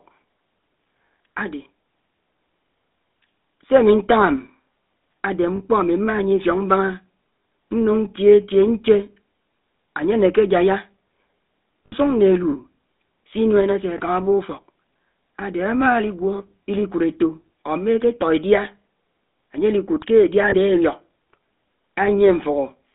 ádè se ámi ntáñ m ádè mkpò ámi maa nyié ifiòk mbána nuñ ntiè tiè nchè ányè nèkè ájáyá. Úsúng né élù se inuèn ásè kámá bòp ufok ádè ámá li gwó ili kúd étó or mé éké tó édià ányè li kúd kè édià ádè ábiòk, ányiè mfùhò